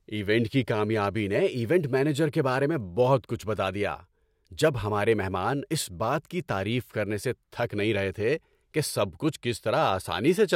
event کی کامیابی نے ایونٹ مینیجر کے بارے میں بہت کچھ بتا دیا جب ہمارے مہمان اس بات کی تعریف کرنے سے تھک نہیں رہے تھے کہ سب کچھ کس طرح آسانی سے